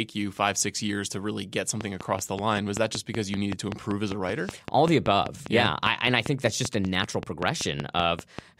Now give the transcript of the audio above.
take you five, six years to really get something across the line. Was that just because you needed to improve as a writer? All the above, yeah. yeah. I, and I think that's just a natural progression of